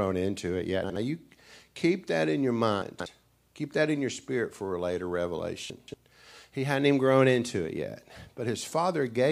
grown into it yet. Now, you keep that in your mind, keep that in your spirit for a later revelation. He hadn't even grown into it yet, but his father gave